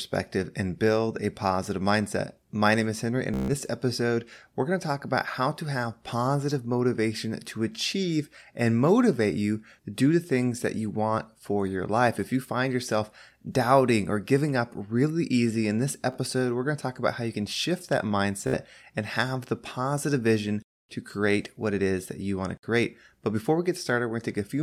perspective, and build a positive mindset. My name is Henry, and this episode, we're going to talk about how to have positive motivation to achieve and motivate you to do the things that you want for your life. If you find yourself doubting or giving up really easy in this episode, we're going to talk about how you can shift that mindset and have the positive vision to create what it is that you want to create. But before we get started, we're going to take a few